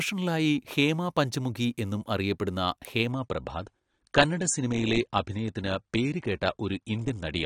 പ്രൊഫഷണലായി ഹേമ പഞ്ചമുഖി എന്നും അറിയപ്പെടുന്ന ഹേമ പ്രഭാത്, കന്നഡ സിനിമയിലെ അഭിനയത്തിന് പേരുകേട്ട ഒരു ഇന്ത്യൻ നടിയാണ്.